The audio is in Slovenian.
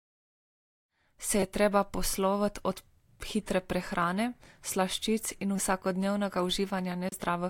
izpadanju las se je treba posloviti od hitre prehrane, slaščic in vsakodnevnega uživanja nezdravih